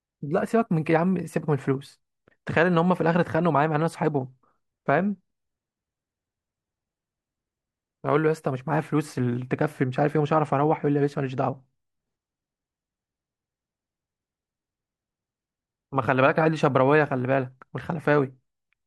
لا سيبك من كده يا عم سيبك من الفلوس تخيل ان هما في الاخر اتخانقوا معايا مع ان انا صاحبهم فاهم اقول له يا اسطى مش معايا فلوس اللي تكفي مش عارف ايه مش هعرف اروح يقول لي يا باشا ماليش دعوه ما خلي بالك عادي شبراويه خلي بالك والخلفاوي